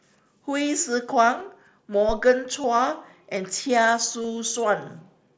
Hsu Tse Kwang Morgan Chua and Chia Choo Suan